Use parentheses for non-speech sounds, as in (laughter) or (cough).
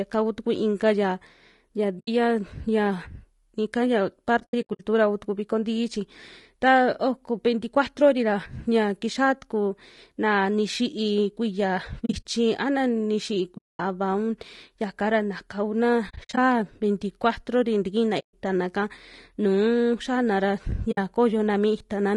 yaka kutuku inka ra ya, ya dia (hesitation) ya ika ya parte ya cultura kutuku viko ntii, chi ya oko veinticuatro'ri ra yia kixia tuku na nixi'i kuxia vichi a na nixii kuiya ava un yaka ra naka kuna xiaa veiticuatro'ri tikina itaana ka nuu xiana ra koyona mi itana